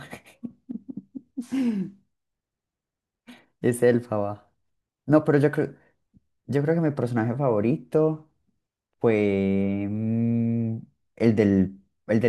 Es Elfaba. No, pero yo creo, yo creo que mi personaje favorito fue. mm, el del. El del